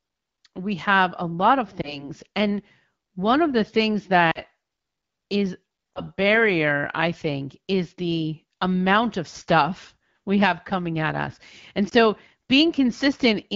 We have a lot of things. And one of the things that is barrier, I think, is the amount of stuff we have coming at us. And so being consistent